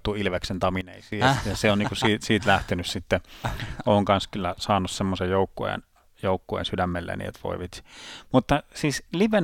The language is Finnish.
Ilveksen tamineisiin, ja, ja äh. se on kuin niinku siitä, siitä lähtenyt sitten, on kanssa kyllä saanut semmoisen joukkueen joukkueen sydämelleni, niin että voi vitsi. Mutta siis livenä